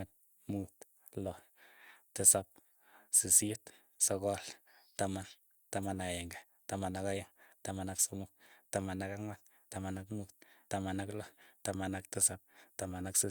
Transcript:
muut, loo, tisap, sisiit, sogol, taman, taman aenge, taman ak' aeng, taman ak somok, taman ak ang'wan, taman ak muut, taman ak loo, taman ak tisap, taman ak